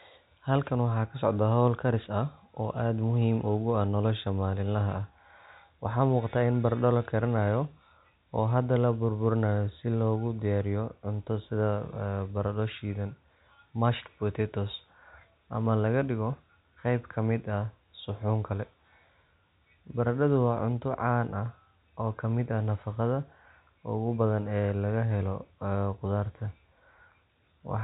Halkan waxa ka socda hawl karis ah oo aad muhiim ugu ah nolosha maalinlaha ah. Waxaa muuqata in baradho la karinayo oo hadda la burburinayo si loogu diyaariyo cunto sida baradho shiidan mashed potatoes ama laga dhigo qayb ka mid ah suxuun kale. Baradhadu waa cunto caan ah oo ka mid ah nafaqada ugu badan ee laga helo khudarta. Waxay